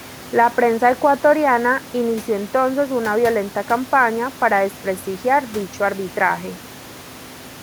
La prensa ecuatoriana inició entonces una violenta campaña para desprestigiar dicho arbitraje.